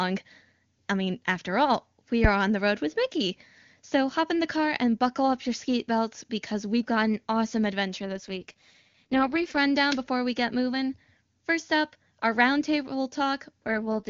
long. I mean, after all, we are on the road with Mickey. So hop in the car and buckle up your skate belts because we've got an awesome adventure this week. Now, a brief rundown before we get moving. First up, our roundtable talk where we'll